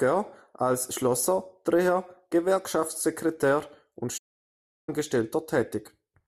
Seeger als Schlosser, Dreher, Gewerkschaftssekretär und Angestellter tätig.